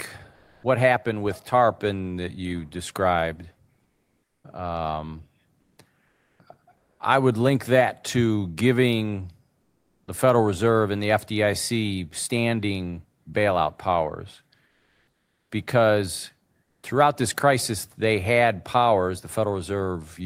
what happened with Tarpon that you described. Um, I would link that to giving the Federal Reserve and the FDIC standing bailout powers because throughout this crisis, they had powers. The Federal Reserve